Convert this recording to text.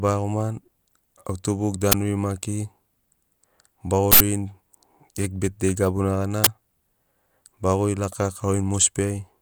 ba iagomani au tubugu danuri maki ba goririni gegu betdei gabuna gana ba gori lakau lakaurini mosbi ai.